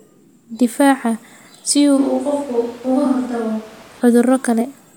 difaaca si uu qofku uga hortago cudurro kale.